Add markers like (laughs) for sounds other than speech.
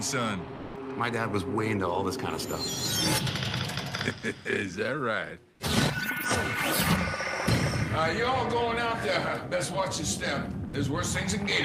son. My dad was way into all this kind of stuff. (laughs) Is that right? Uh, you all going out there, best watch your step. There's worse things than gators,